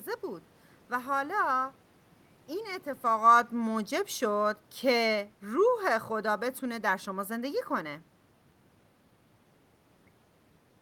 بود و حالا این اتفاقات موجب شد که روح خدا بتونه در شما زندگی کنه